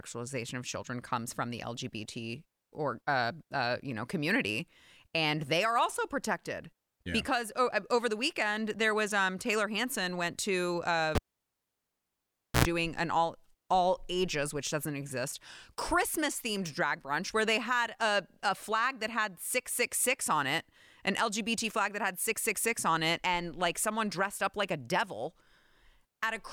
sexualization of children comes from the LGBT or uh, uh, you know community, and they are also protected. Yeah. Because oh, over the weekend there was um, Taylor Hanson went to a doing an all all ages, which doesn't exist, Christmas themed drag brunch where they had a, a flag that had 666 on it, an LGBT flag that had 666 on it, and like someone dressed up like a devil at a